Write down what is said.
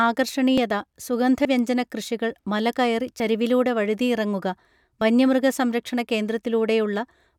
ആകർഷണീയത സുഗന്ധ വ്യജ്ഞന കൃഷികൾ മലകയറി ചരിവിലൂടെ വഴുതിയിറങ്ങുക വന്യമൃഗ സംരക്ഷണ കേന്ദ്രത്തിലൂടെയുള്ള